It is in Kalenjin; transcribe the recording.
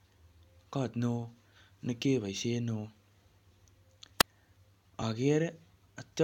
kot neo ne kiyae boisiet ne oo. Agere atya